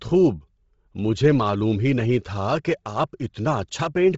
خوب! مجھے معلوم ہی نہیں تھا کہ آپ اتنا اچھا پینٹ